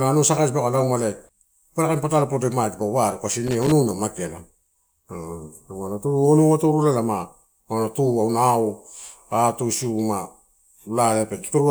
anua saka tadipaka lauma, papara kain patalo podo dipa ware kasi ine onou na mageala an tu onou atorola tu auna au atuisi ma laa pe